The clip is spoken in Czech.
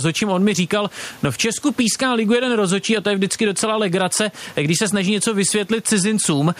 rozhodčím. On mi říkal, no v Česku píská ligu jeden rozhodčí a to je vždycky docela legrace, když se snaží něco vysvětlit cizincům,